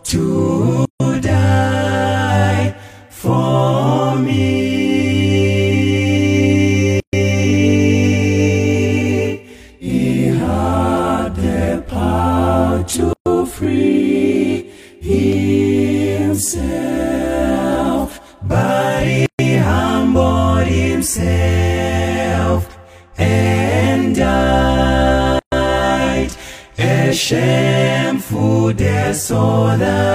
to die for me. He had the power to free himself. himself and died, a shameful death so